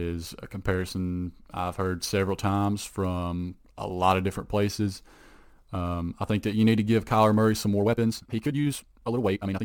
is a comparison I've heard several times from a lot of different places. Um, I think that you need to give Kyler Murray some more weapons. He could use a little weight. I mean, I think